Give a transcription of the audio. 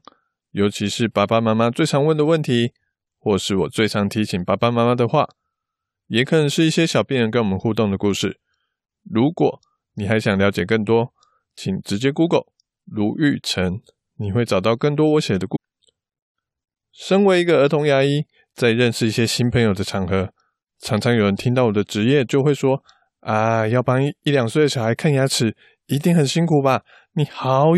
尤其是爸爸妈妈最常问的问题，或是我最常提醒爸爸妈妈的话，也可能是一些小病人跟我们互动的故事。如果你还想了解更多，请直接 Google 卢玉成，你会找到更多我写的故身为一个儿童牙医，在认识一些新朋友的场合，常常有人听到我的职业，就会说：“啊，要帮一两岁小孩看牙齿，一定很辛苦吧？你好